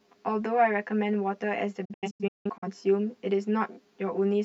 although I recommend water as the best drink to consume IT is not your only